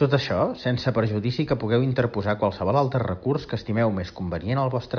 Tot això, sense perjudici que pugueu interposar qualsevol altre recurs que estimeu més convenient al vostre